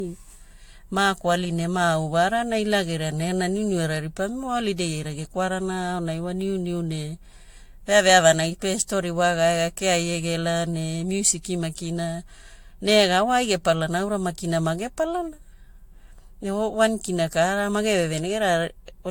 Makoali ne mau wara na ila geria ne na niuniu aura ripami wa holiday aira gekwarana aonai wa niuniu ne veavea vanagi pe story, kea ie gela ne musiki makina nega wa ai gepalana aura makina mage palana. Wankina kaara mageveveni agirana era wa